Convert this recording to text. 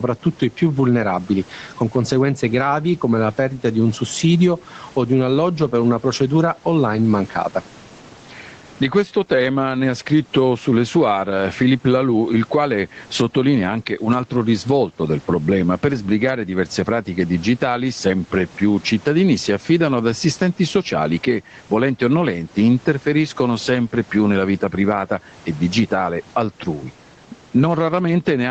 soprattutto i più vulnerabili, con conseguenze gravi come la perdita di un sussidio o di un alloggio per una procedura online mancata. Di questo tema ne ha scritto sulle suar Philippe Lalou, il quale sottolinea anche un altro risvolto del problema. Per sbrigare diverse pratiche digitali, sempre più cittadini si affidano ad assistenti sociali che, volenti o nolenti, interferiscono sempre più nella vita privata e digitale altrui. Non raramente ne